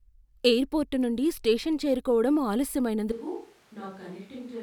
air port నుండి station చేరుకోవడం ఆలస్యమైనందుకు నా కనెక్టింగ్ ట్రైన్